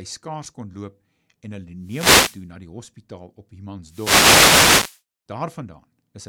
hy skaars kon loop en hulle neem hom toe na die hospitaal op Humansdorp. Daarvandaan is